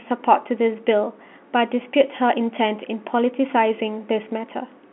support to this bill but dispute her intent in politicising this matter